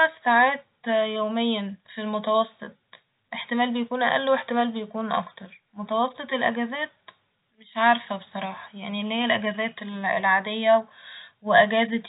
ساعات يوميا في المتوسط احتمال بيكون أأل واحتمال يكون أكتر ، متوسط الأجازات مش عارفه بصراحة يعني اللي هي الأجازات العادية وأجازة